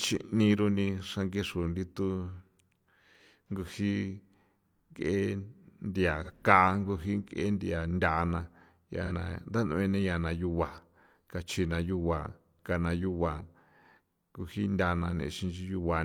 xi'ni runi xra ngexru ndithu nguji k'e ndiaka nguji k'e ndia nthana ya na ntha n'ueni na yugua kachi na yugua ka na yugua nguji nthana xin nchi yugua